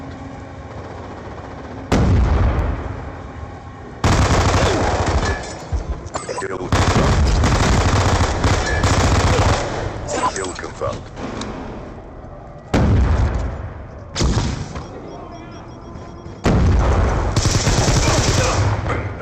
Kill confirmed. Kill confirmed.